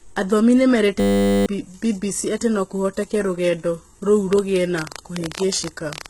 Athomi nĩ merĩte BBC atĩ no kũhoteke rũgendo rũu rũgĩe na kũhĩngĩcĩka.